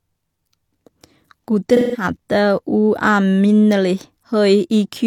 Gutten hadde ualminnelig høy IQ.